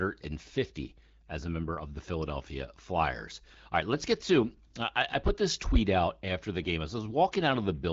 850 as a member of the Philadelphia Flyers. All right, let's get to. I, I put this tweet out after the game. As I was walking out of the